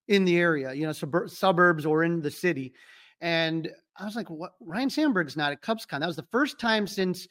in the area, you know, sub- suburbs or in the city. And I was like, "What? Ryne Sandberg's not at Cubs Con." That was the first time since